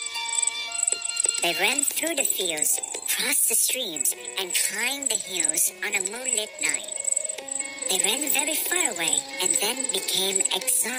They ran through the fields crossed the streams and climbed the hills on a moonlit night. They ran very far away and then became exhausted